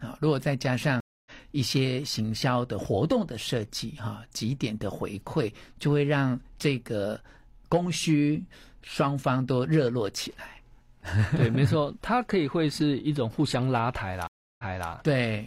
啊，如果再加上一些行销的活动的设计哈，几点的回馈，就会让这个供需双方都热络起来。对，没错，它可以会是一种互相拉抬啦。对